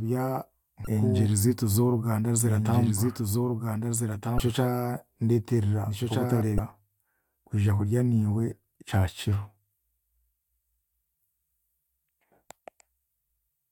habya nk'oku engyeri ziitu z'oruganda ziratambura. Nikyo kyandeeterera obutareebeka kwija kurya naiwe kyakiro.